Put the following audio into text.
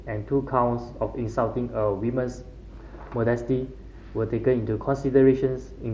and two counts of insulting a women's modesty were taken into considerations in